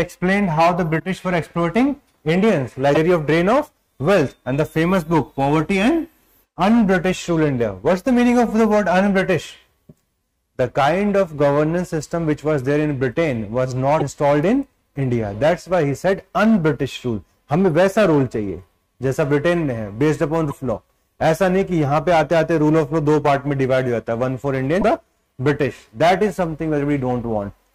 explained how the British were exploiting Indians, like theory of drain of wealth and the famous book Poverty and Un-British Rule India. What's the meaning of the word un-British? The kind of governance system which was there in Britain was not installed in India. That's why he said un-British rule. हमें वैसा rule चाहिए जैसा Britain में है based upon of law ऐसा नहीं कि यहां पे आते आते रूल ऑफ लॉ दो पार्ट में डिवाइड हो जाता है one for Indians the British that is something we don't want